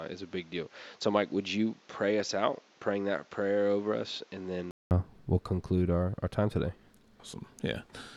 is a big deal. So, Mike, would you pray us out, praying that prayer over us, and then uh, we'll conclude our, our time today? Awesome. Yeah.